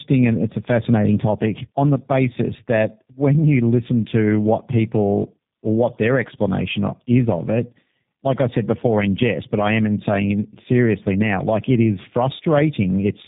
interesting and it's a fascinating topic on the basis that when you listen to what people or what their explanation is of it, like I said before in jest, but I am saying it seriously now, like it is frustrating